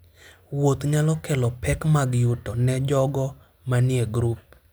Wuoth nyalo kelo pek mag yuto ne jogo manie grup.